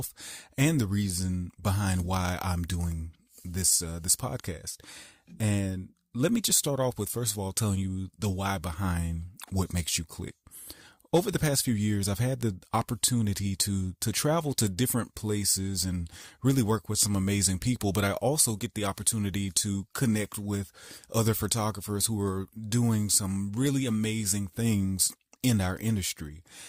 and the reason behind why I'm doing this uh, this podcast. And let me just start off with first of all telling you the why behind what makes you click over the past few years, I've had the opportunity to, to travel to different places and really work with some amazing people, but I also get the opportunity to connect with other photographers who are doing some really amazing things in our industry.